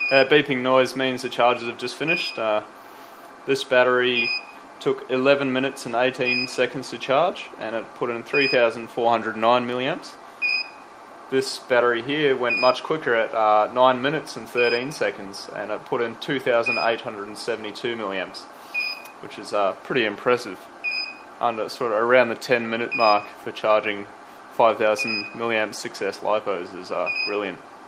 uh, beeping noise means the charges have just finished. Uh, this battery took 11 minutes and 18 seconds to charge, and it put in 3,409 milliamps this battery here went much quicker at uh, 9 minutes and 13 seconds and it put in 2,872 milliamps, which is uh, pretty impressive under sort of around the 10 minute mark for charging 5000 milliamp 6S LiPos is uh, brilliant.